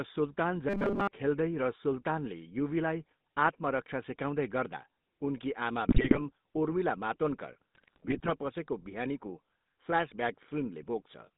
सुल्तान जङ्गलमा खेल्दै र सुल्तानले युवीलाई आत्मरक्षा सिकाउँदै गर्दा उनकी आमा बेगम, उर्मिला मातोन्डकर, भित्र पसेको बिहानीको फ्ल्यासब्याक फिल्मले बोक्छ।